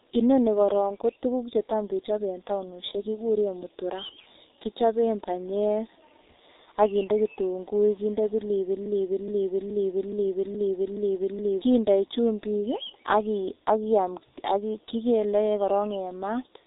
Inoni korom ko tukuk chetam kechobe en townishek kikuren muturaa, kichobe panyek akinde kitumguik kinde pilipilik, kindoi chumbik. Kii ak akii akiam kikele korong en mat